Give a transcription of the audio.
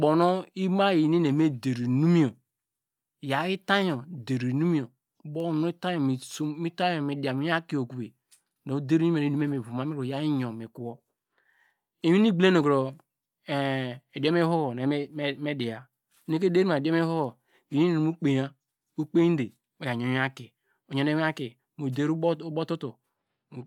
ubownu imu ayaneni ovome der inin yor yaw itany you der inum you iyany yor mi dian mu iwin aki okove muder inum you okomu voma mu kri yaw iyor mikowo inum nu igbulma hine nu idiom mu ihoho me diya enikre ederima idiom ihoho iyin inum mu kpeya okpeyite mu yw yon mu iviom aki oder ubotutu mu